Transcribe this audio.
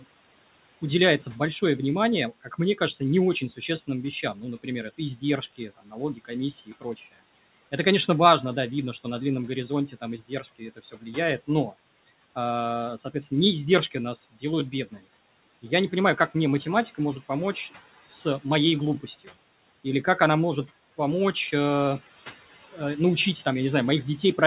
уделяется большое внимание, как мне кажется, не очень существенным вещам. Ну, например, это издержки, там, налоги, комиссии и прочее. Это, конечно, важно, да, видно, что на длинном горизонте там издержки это все влияет, но, э, соответственно, не издержки нас делают бедными. Я не понимаю, как мне математика может помочь с моей глупостью. Или как она может помочь э, э, научить, там, я не знаю, моих детей